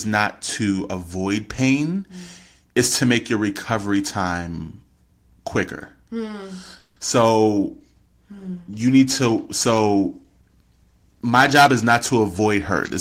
not to avoid pain, mm. it's to make your recovery time quicker. Mm. So mm. you need to, so my job is not to avoid hurt, it's